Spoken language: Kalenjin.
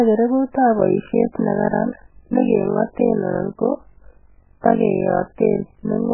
bkerekuutap boisiet negaran ne king'aateen anan ko tekeyyaatap neng'ool